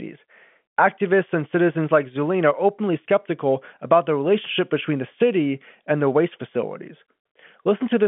Activists and citizens like Zulene are openly skeptical about the relationship between the city and the waste facilities. Listen to this